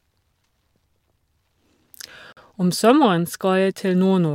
Om sommeren skal jeg til Nord-Norge.